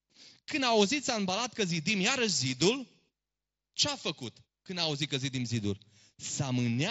Când a auzit s-a îmbalat că zidim iarăși zidul, ce a făcut când a auzit că zidim zidul? S-a mâniat